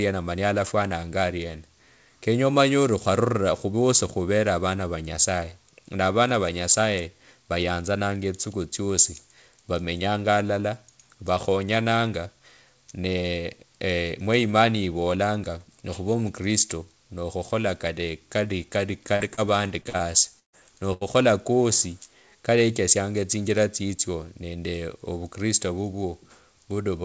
ariena mani alafwananga ariena kenye omanye ori khurira khuvere avana va nyasaye na avana va nyasaye vayanzananga etsisuku tsyosi vamenyanga alala vakhonyenanga nee mwa imani ivolanga okhuva omukristo no okhukhola kale kali kali lkai kavandika asi no khukhola kosi kalechesianha etsinjila tsitsyo nende ovukristo vunyo vuli